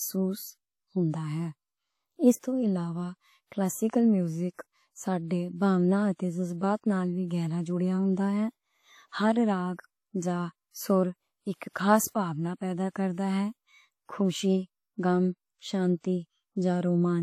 محسوس ہوندا ہے۔ سُر سنن نال دماغ دا تناؤ گھٹ دا ہے۔ ہر راگ جا سُر اک خاص بھاؤنا پیدا کردا ہے۔ ہر راگ جا سنن نال تناؤ گھٹ دا ہے ساڈے من نوں